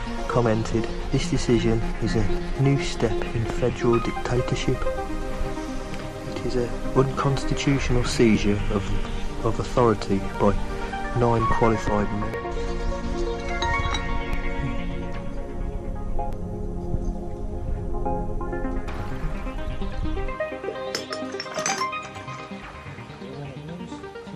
commented, this decision is a new step in federal dictatorship. It is an unconstitutional seizure of, of authority by nine qualified men.